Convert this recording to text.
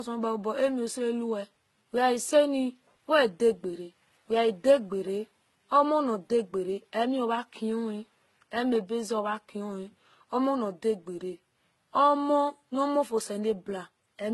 oba amisoule weseni wedegere wedagere omondagere eniomahini enibazeomahini omanadare omo namohuselebua